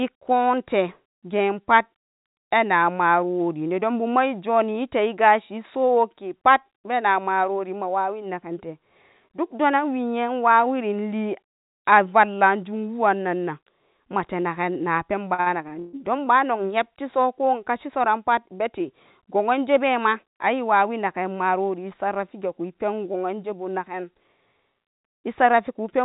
Ikonte gepat anamalory dombu kuma ijunite suwukke pat namalore nmmawayen dokdonan we nmma wawinri inle avai jumworan ga wamata nagan dumba noka hepli so koh nokashi suran pat bete gunje be ma awawinagaen malore ipen gunjebu nagan igarafako